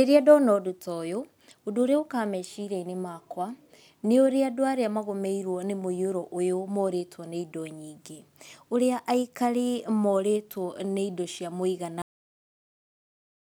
Rĩrĩa ndona ũndũ toyũ, ũndũ ũrĩa ũkaga meciria-inĩ makwa, nĩ ũrĩa andũ arĩa magũmĩirwo nĩ mũiyũro ũyũ morĩtwo nĩ indo nyingĩ, ũrĩa aikari morĩtwo nĩ indo cia mũigana